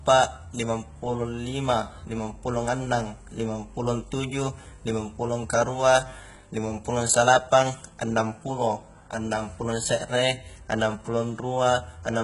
appa, limampulong lima, limampulong annang, limampulong tuju, limampulong karua, limampulong salapang, annangpulo, annang pulong se're, annang pulong rua, annang